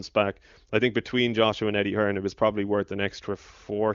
back, I think between Joshua and Eddie Hearn, it was probably worth an extra forty